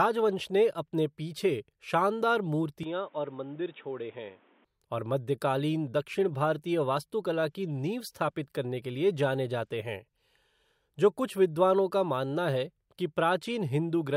राजवंश ने अपने पीछे शानदार मूर्तियाँ और मंदिर छोड़े हैं, और मध्यकालीन दक्षिण भारतीय वास्तुकला की नींव स्थापित करने के लिए जाने जाते हैं, जो कुछ विद्वानों का मानना है कि प्राचीन हिंदू ग्रंथ